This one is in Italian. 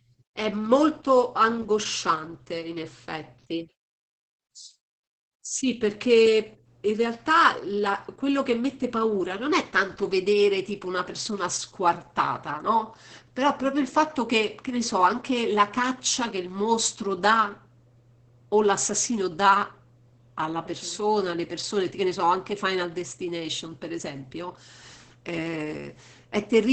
è molto angosciante, in effetti. Sì, perché in realtà la- quello che mette paura non è tanto vedere tipo una persona squartata, no? Però proprio il fatto che, che ne so, anche la caccia che il mostro dà o l'assassino dà alla persona, alle persone, che ne so, anche Final Destination, per esempio, eh, è terribile